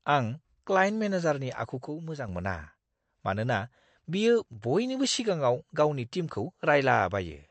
आं क्लाइन्ट मेनेजारनि आखुखौ मोजां मोना, मानोना बियो बयनिबो सिगाङाव गावनि टिमखौ रायलाबायो!